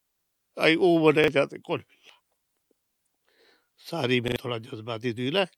سوری مین تھوڑا جذباتی ھتی گلا ۔